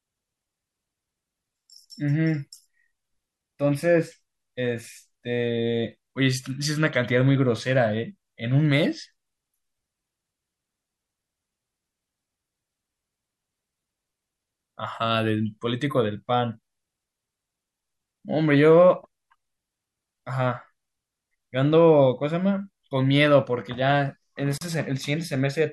Ujú. Entonces, este, oye, es, sí es una cantidad muy grosera, ¿eh? En un mes, ajá, del político del PAN. Hombre, yo, ajá, yo ando, ¿cómo se llama? Con miedo, porque ya en ese, se- el siguiente semestre ya